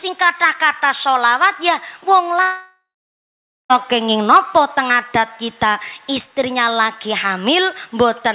sing kata-kata solawat ya wong Mula kenging nopo tengadat kita istrinya lagi hamil boten